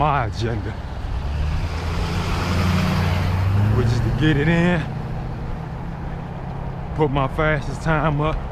my agenda. Which is to get it in, put my fastest time